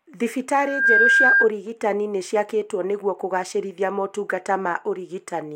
Thibitari njerũ ũrigitani nĩciakĩtwo nĩguo kũgacĩrithia motungata ma ũrigitani